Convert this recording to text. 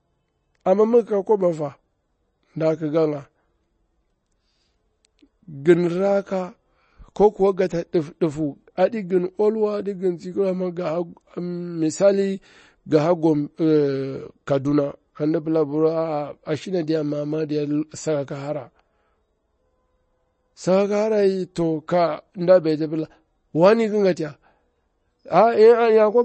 amma mi ngika kwaba fa nda lake nga, a a ngin rakka ko kuwa ngata diffu diffu aɗigan ol wa aɗi gan tsi kicar wa amma nga misali ga kaduna kadi pila apir mamadiya ashina saka ki hara, saka ki hara iyi to ka nɗa beti pila wani ki ngati yaa ey a yarkwa